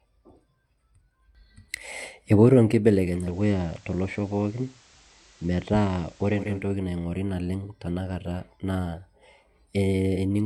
epoito inkebelenyat tolosho pookin metaa ore entoki naing'ori tanakata naa eninko